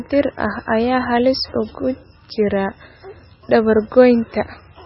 dhir ah ayaa halis ugu jira dabar goynta.